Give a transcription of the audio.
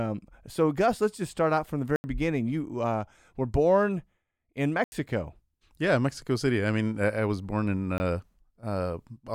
um, so, Gus, let's just start out from the very beginning. You uh, were born in Mexico. Yeah, Mexico City. I mean, I, I was born in, uh, uh, all